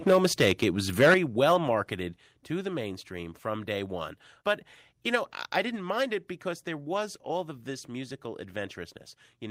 no mistake, it was very well marketed to the mainstream from day one. But you know, I didn't mind it because there was all of this musical adventurousness. You